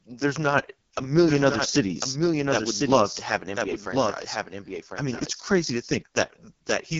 there's not a million other cities that would love to have an NBA franchise. I mean, it's crazy to think that that he